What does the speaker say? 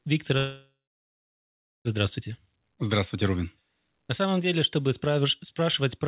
Виктора здравствуйте. Здравствуйте, Рубин. На самом деле, чтобы справиш, спрашивать